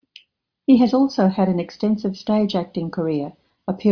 He has also had an extensive stage acting career, appearing